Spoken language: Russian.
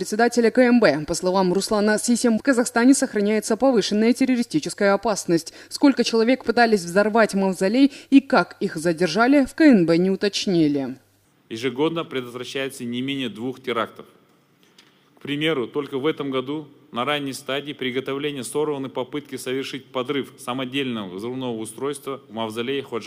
зампредседателя КМБ. По словам Руслана Сисембаева, в Казахстане сохраняется повышенная террористическая опасность. Сколько человек пытались взорвать мавзолей и как их задержали, в КНБ не уточнили. Ежегодно предотвращается не менее двух терактов – примеру, только в этом году на ранней стадии приготовления сорваны попытки совершить подрыв самодельного взрывного устройства в мавзолее Ходжа